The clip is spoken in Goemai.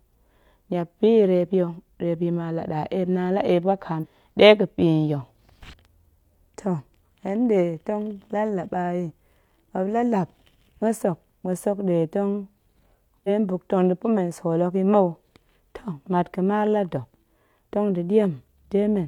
niap bi ya̱ reep ya̱ reep ma naan la ɗa eep wakaam ɗe ga̱pa̱ yi nya̱, toh hen nɗe tong lal laɓa yi, muop la lap mues hok, mues nɗe tong muop tong buk yi tong da̱ pa̱ men sool hok yi mou, toh mat ga̱maar la da̱ tong da̱ ɗiem de men